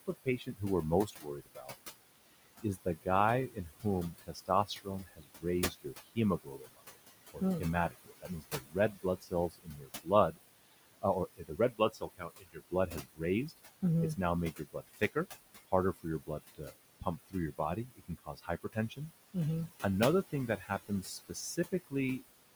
of patient who we're most worried about is the guy in whom testosterone has raised your hemoglobin level or mm. hematocrit. That means the red blood cells in your blood, uh, or the red blood cell count in your blood has raised. Mm-hmm. It's now made your blood thicker, harder for your blood to pump through your body. It can cause hypertension. Mm-hmm. Another thing that happens specifically,